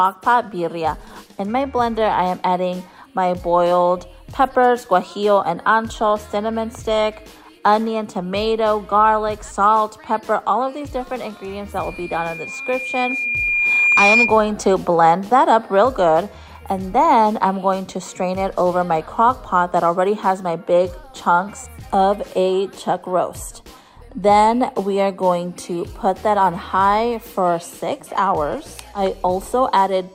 crockpot birria. In my blender, I am adding my boiled peppers, guajillo and ancho, cinnamon stick, onion, tomato, garlic, salt, pepper, all of these different ingredients that will be down in the description. I am going to blend that up real good and then I'm going to strain it over my crock pot that already has my big chunks of a chuck roast. Then we are going to put that on high for six hours. I also added